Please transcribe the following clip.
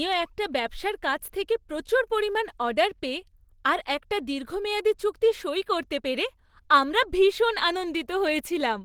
একটা ব্যবসার কাছ থেকে প্রচুর পরিমাণ অর্ডার পেয়ে আর একটা দীর্ঘমেয়াদি চুক্তি সই করতে পেরে আমরা ভীষণ আনন্দিত হয়েছিলাম।